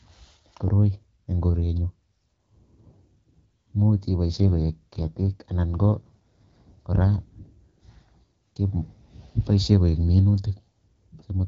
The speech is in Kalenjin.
koroi eng korenyu, much keboishe koek ketik anan ko kora keboishe koek minutik che